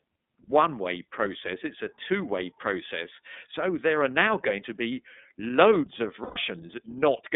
one way process; it's a two way process. So there are now going to be loads of Russians not